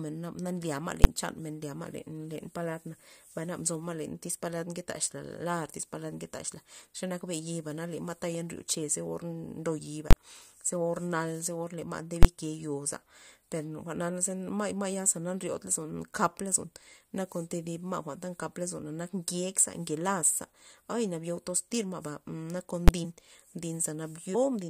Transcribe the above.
naba na nlya ma' len chanmen nlya ma' len- len palad na, mbay naba nzo ma' len tyz palad nke taxla lar tyz palad nke taxla ze nak be yiba'na le ma'taya nryo che ze or ndo yiba ze or nal ze or le ma' nde bike yo'baza, per jwa'naza re ma'ya na nryod lozon nkap lozon, na kon thi dib ma' ta nkap lozon nak ngej, ngelaz ¡ay! Nabyo'u toz tir ma'ba na kon mdin, mdin za nabyo'u